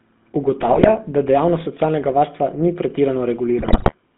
Ugotavlja, da dejavnost socialnega varstva ni pretirano regulirana.